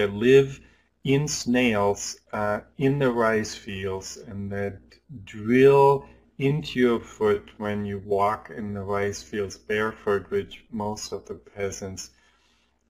that live in snails uh, in the rice fields and that drill into your foot when you walk in the rice fields barefoot, which most of the peasants